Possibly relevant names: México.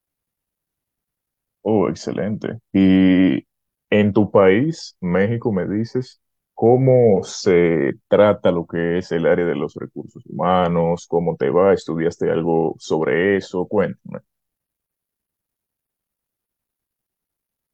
Oh, excelente. Y en tu país, México, me dices, ¿cómo se trata lo que es el área de los recursos humanos? ¿Cómo te va? ¿Estudiaste algo sobre eso? Cuéntame.